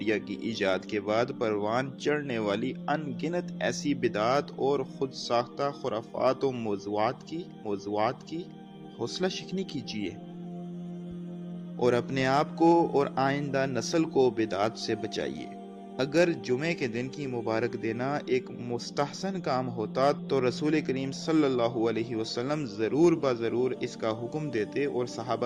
की ईजाद के बाद परवान चढ़ने वाली अनगिनत ऐसी बिदात और खुद साख्ता खुराफात और मौजूद की हौसला शिकनी कीजिए और अपने आप को और आइंदा नस्ल को बिदात से बचाइए अगर जुमे के दिन की मुबारक देना एक मुस्तहसन काम होता तो रसूल करीम सल्लल्लाहु अलैहि वसल्लम ज़रूर ब ज़रूर इसका हुक्म देते और सहाबा